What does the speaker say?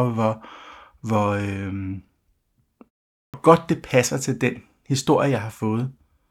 hvor, hvor, øh, hvor godt det passer til den historie, jeg har fået.